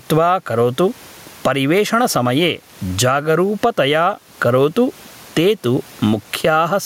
करोतु परिवेषणसमये जागरूपतया करोतु ते तु मुख्याः